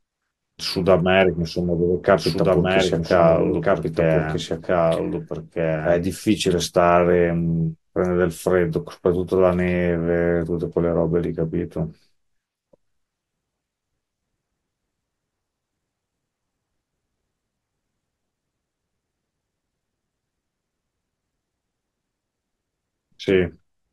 Sud America, insomma, dove capita purché sia caldo, perché è difficile stare, mh, prendere del freddo, soprattutto la neve, tutte quelle robe lì, capito? Sì, eh,